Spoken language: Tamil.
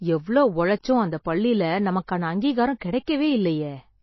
எவ்ளோ உழைச்சும் அந்த பள்ளில நமக்கான அங்கீகாரம் கிடைக்கவே இல்லையே.